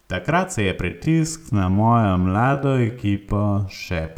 Takrat se je pritisk na mojo mlado ekipo še